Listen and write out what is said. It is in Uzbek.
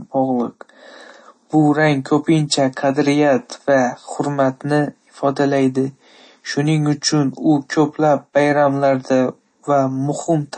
bog'liq. Bu rang ko'pincha qadriyat va hurmatni ifodalaydi, shuning uchun u ko'plab bayramlarda va muhim